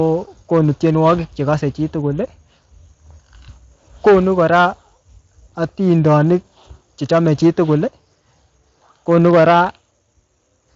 konu tienwogik chekase chitugul. Konu kora atindonik chechame chitugul. Konu kora